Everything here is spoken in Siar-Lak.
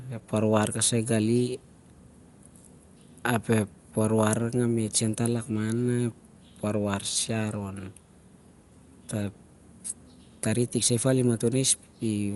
Tari itik sa tasin ain matol nah i